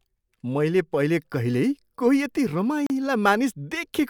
मैले पहिले कहिल्यै कोही यति रमाइला मानिस देखेको